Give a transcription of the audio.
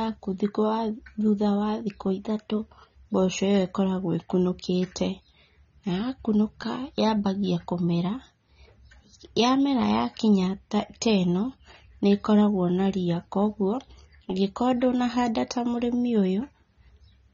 yaku, thutha wa thikũ ithatũ ,mboco ĩyo ĩkoragwo ĩkunokĩte, na ya kunũka yambagia kũmera , yamera yakinya ta ĩno, nĩ ĩkoragwo na ria kugwo, ũngĩkorwo ndũnahanda ta mũrĩmi ũyũ,